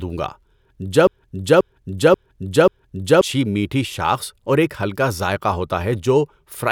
دوں گا۔ جب اچھی میٹھی شاخص اور ایک ہلکا ذائقہ ہوتا ہے جو فرائی